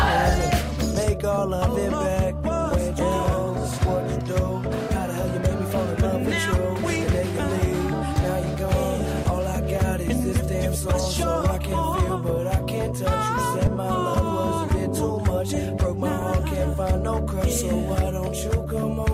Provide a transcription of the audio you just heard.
beginning. Make all of it back. When you know what you do. song, so I can not feel, uh-huh. but I can't touch. You said my love was a bit too much. Broke my heart, can't find no crush, so why don't you come on